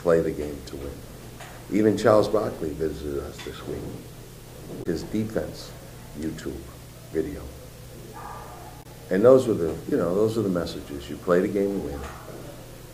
play the game to win. Even Charles Barkley visited us this week his defense YouTube video. And those were the, you know, those are the messages. You play the game to win.